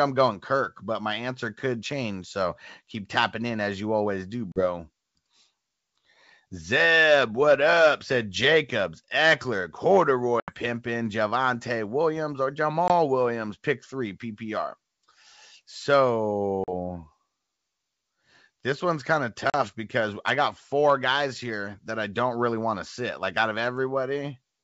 I'm going Kirk, but my answer could change. So keep tapping in as you always do, bro. Zeb, what up? Said Jacobs, Ekeler, Corduroy, Pimpin, Javonte Williams, or Jamaal Williams. Pick three PPR. So this one's kind of tough because I got four guys here that I don't really want to sit. Like out of everybody,